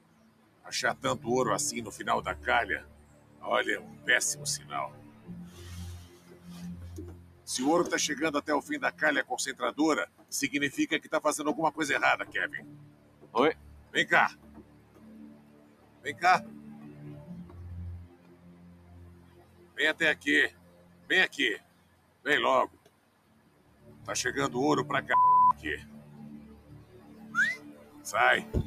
Achar tanto ouro assim no final da calha, olha, é um péssimo sinal. Se o ouro está chegando até o fim da calha concentradora, significa que está fazendo alguma coisa errada, Kevin. Oi? Vem cá. Vem cá. Vem até aqui. Vem aqui. Vem logo. Tá chegando ouro pra cá aqui. Sai.